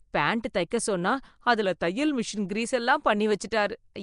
pant தைக்க சொன்னா அதுல தையல் மிஷின் கிரீஸ் எல்லாம் பண்ணி வச்சுட்டாரு,